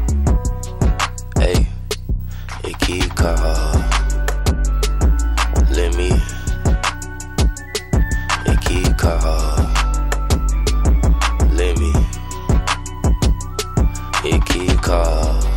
alcohol. Let me keep call. Let me keep call.